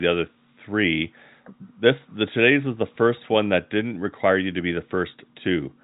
the other three. This the today's was the first one that didn't require you to be the first two.